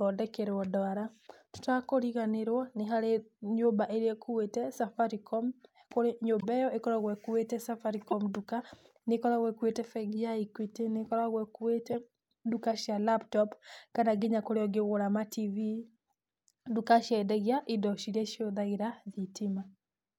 gũthondekerwo ndwara, tũtekũriganĩrwo nĩharĩ nyũmba ĩrĩa ĩkuĩte Safaricom, kũrĩ nyũmba ĩyo ĩkoragwo ĩkuĩte Safaricom nduka, nĩ ĩkoragwo ĩkuĩte bengi ya Equity, nĩ ĩkoragwo ĩkuĩte nduka cia laptop kana kũrĩa nginya ũngĩgũra matibi, nduka ciendagia indo iria cihũthagĩra thitima.